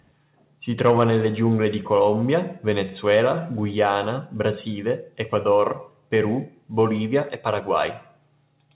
Si trova nelle giungle di Colombia, Venezuela, Guyana, Brasile, Ecuador, Perù, Bolivia e Paraguay.